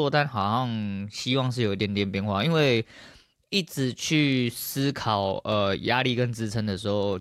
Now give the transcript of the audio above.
单好像希望是有一点点变化，因为一直去思考呃压力跟支撑的时候，